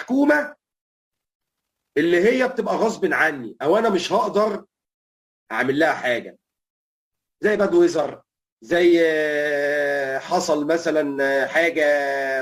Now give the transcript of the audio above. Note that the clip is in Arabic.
محكومه اللي هي بتبقى غصب عني او انا مش هقدر اعمل لها حاجه زي باد ويزر زي آه، حصل مثلا آه، حاجه